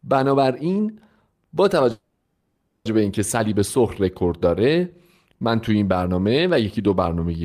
بنابراین با توجه به اینکه صلیب سرخ رکورد داره من تو این برنامه و یکی دو برنامه